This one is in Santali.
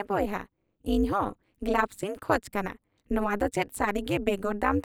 ᱵᱚᱭᱦᱟ, ᱤᱧ ᱦᱚᱸ ᱜᱞᱟᱵᱷᱥᱤᱧ ᱠᱷᱚᱡ ᱠᱟᱱᱟ ᱾ ᱱᱚᱣᱟ ᱫᱚ ᱪᱮᱫ ᱥᱟᱹᱨᱤᱜᱮ ᱵᱮᱜᱚᱨ ᱫᱟᱢᱛᱮ